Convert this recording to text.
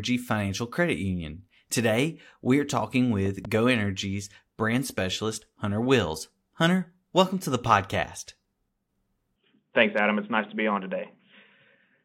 Financial Credit Union. Today, we are talking with Go Energy's brand specialist, Hunter Wills. Hunter, welcome to the podcast. Thanks, Adam. It's nice to be on today.